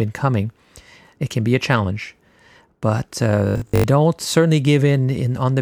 been coming, it can be a challenge. But uh, they don't certainly give in, in on the